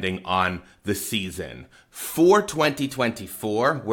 on the season. For 2024,